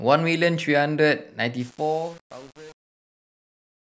one million three hundred ninety four thousand seven